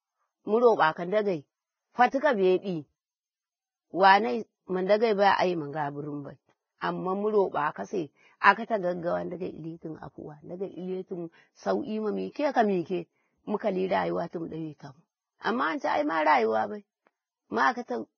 muraƃa ka Ndagei fati ka beɗi, wanai ma Ndagei baya ayema Nga birinbai, amman muroƃakase akata gagawa Ndagei iletum afuwa, Ndagei iletum sauki ma mike ka mike mukali rayuwatim muɗawe tam amma anca aima rayuwabai ma'aka